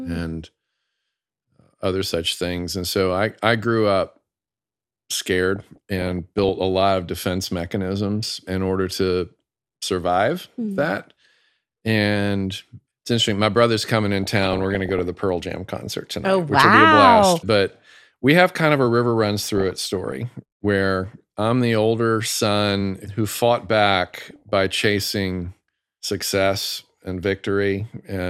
mm-hmm. and uh, other such things. And so I, I grew up scared and built a lot of defense mechanisms in order to survive mm-hmm. that. And it's interesting. My brother's coming in town. We're going to go to the Pearl Jam concert tonight, oh, wow. which will be a blast. But we have kind of a river runs through it story where I'm the older son who fought back by chasing success and victory and